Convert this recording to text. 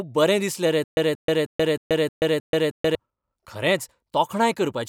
बरें दिसलें रे खरेंच तोखणाय करपाची